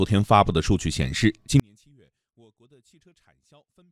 天发布的数据显示，今年七月，我国的汽车产销分别